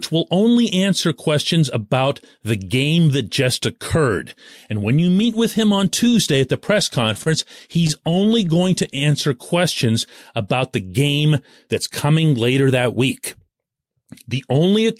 will only answer questions about the game that just occurred. And when you meet with him on Tuesday at the press conference, he's only going to answer questions about the game that's coming later that week. The only